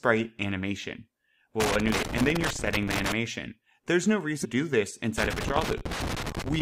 sprite animation well, a new sprite, and then you're setting the animation. There's no reason do this inside of a draw loop. We